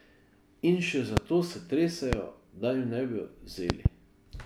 In še za to se tresejo, da jim ne bi vzeli.